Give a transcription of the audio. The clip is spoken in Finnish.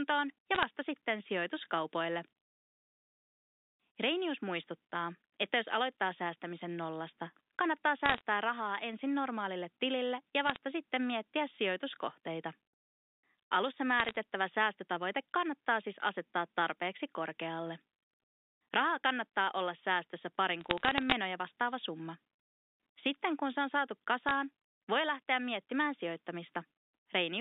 kuntoon ja vasta sitten sijoituskaupoille. Reinius muistuttaa, että jos aloittaa säästämisen nollasta, kannattaa säästää rahaa ensin normaalille tilille ja vasta sitten miettiä sijoituskohteita. Alussa määritettävä säästötavoite kannattaa siis asettaa tarpeeksi korkealle. Rahaa kannattaa olla säästössä parin kuukauden menoja vastaava summa. Sitten kun se on saatu kasaan, voi lähteä miettimään sijoittamista. Reinius